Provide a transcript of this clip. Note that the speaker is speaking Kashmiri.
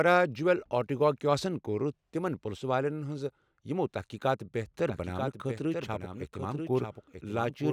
سربَراہ، جویل اورٹیٚگا کیٛواسن کوٚر تمن پٕلسہٕ والٮ۪ن ہنزِ یِمو تحقیٖقات بہتر بَناونہٕ خٲطرٕ چھاپُک احتمام کوٚر، لاچٲری